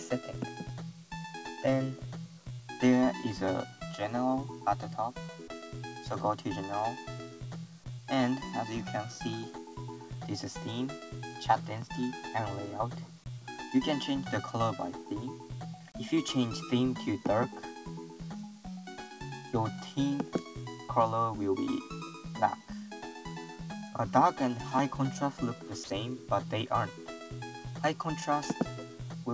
setting. Then there is a general at the top. So go to general. And as you can see, this is theme, chat density, and layout. You can change the color by theme. If you change theme to dark, your theme color will be a dark and high contrast look the same, but they aren't. High contrast will